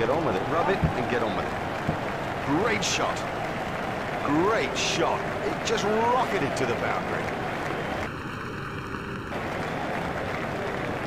get on with it. Rub it and get on with it. Great shot. Great shot. It just rocketed to the boundary.